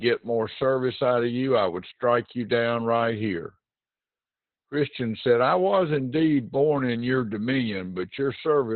get more service out of you, I would strike you down right here. Christian said, I was indeed born in your dominion, but your service